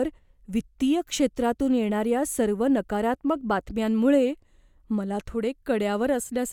वित्तीय क्षेत्रातून येणाऱ्या सर्व नकारात्मक बातम्यांमुळे मला थोडे कड्यावर असल्यासारखे